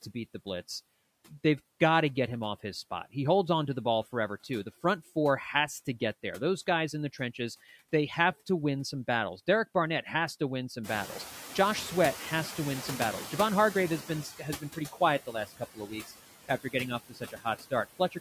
to beat the blitz, they've got to get him off his spot. He holds on to the ball forever, too. The front four has to get there. Those guys in the trenches, they have to win some battles. Derek Barnett has to win some battles. Josh Sweat has to win some battles. Javon Hargrave has been has been pretty quiet the last couple of weeks after getting off to such a hot start. Fletcher